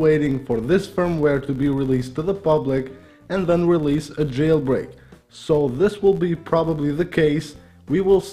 waiting for this firmware to be released to the public and then release a jailbreak. So this will be probably the case. We will